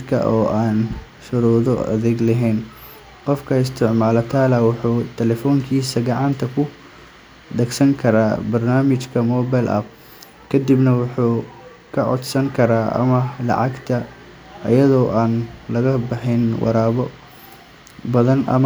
oo aan shuruudo adag lahayn. Qofka isticmaala Tala wuxuu taleefankiisa gacanta ku soo dagsan karaa barnaamijka mobile app, kadibna wuxuu ka codsan karaa amaah lacageed iyadoo aan loo baahnayn waraaqo badan ama